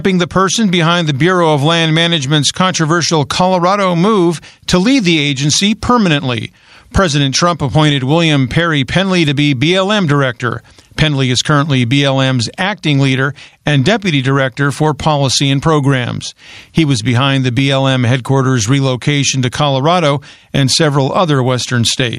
the person behind the Bureau of Land Management's controversial Colorado move to lead the agency permanently. President Trump appointed William Perry Pendley to be BLM director. Pendley is currently BLM's acting leader and deputy director for policy and programs. He was behind the BLM headquarters relocation to Colorado and several other western states.